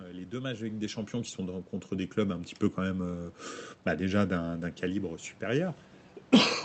les deux matchs avec des Champions qui sont contre des clubs un petit peu quand même, bah, déjà d'un calibre supérieur,